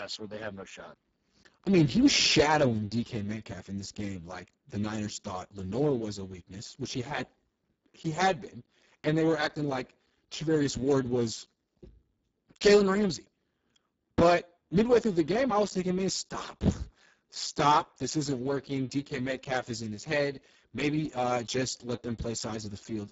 or they have no shot. I mean, he was shadowing DK Metcalf in this game. Like the Niners thought Lenoir was a weakness, which he had he had been, and they were acting like Charvarius Ward was Jalen Ramsey. But midway through the game, I was thinking, man, stop. Stop. This isn't working. DK Metcalf is in his head. Maybe uh, just let them play sides of the field.